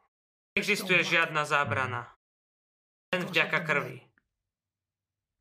Neexistuje žiadna zábrana. Len vďaka krvi.